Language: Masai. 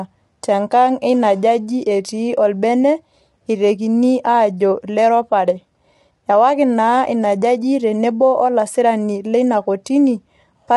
tenkang' ina jaji etii olbene, eitekini aajo ileropare. Ewaki naa ina jaji tenebo olasirani lina kotini,